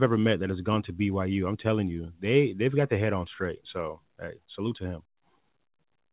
ever met that has gone to BYU, I'm telling you, they they've got their head on straight. So hey, salute to him.